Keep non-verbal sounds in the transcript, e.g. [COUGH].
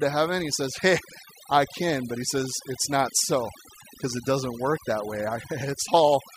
into heaven, he says, Hey, I can. But he says, It's not so because it doesn't work that way. I, [LAUGHS] it's all